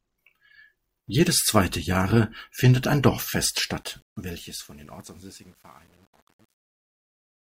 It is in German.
Jedes zweite Jahre findet ein Dorffest statt, welches von den ortsansässigen Vereinen organisiert wird.